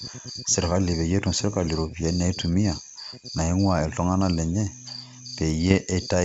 e sirkali peyie etum sirkali iropiani naitumia naing'ua iltung'anak lenye peyie itai